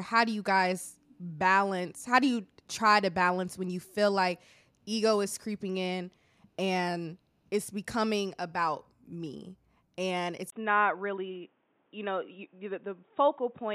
how do you guys balance how do you try to balance when you feel like ego is creeping in and it's becoming about me and it's not really you know you, the, the, focal point